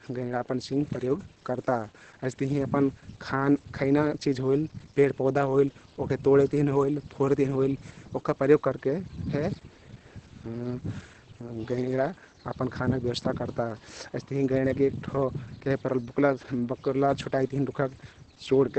गैंडा अपन सिंघ प्रयोग कर्ता । अइस्तहिं अपन खाना खैना चिझ होइल, पेड पौधा होइल ओहके तोडेक तहिन, फोरेक तहिन होइल ओहका प्रयोग करके फे गैंडा अपन खानाक ब्यवस्था कर्ता । अइस्तहिं गैंडा एक ठो केहेपरल बकुला बकुला छुटाइक तहिन रुख्खक